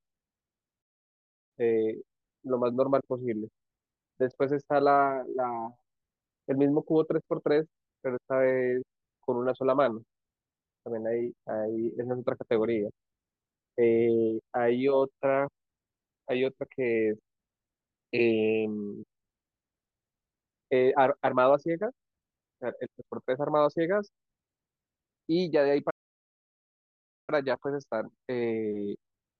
eh, lo más normal posible. Después está la, la, el mismo cubo tres por tres, pero esta vez con una sola mano. También hay, hay, esa es otra categoría. Eh, hay otra, hay otra que es eh, eh, ar- armado a ciegas, o sea, el tres por tres armado a ciegas, y ya de ahí para allá pues están, eh,